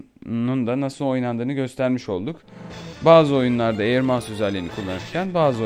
oyunun da nasıl oynandığını göstermiş olduk. Bazı oyunlarda Air Mouse özelliğini kullanırken bazı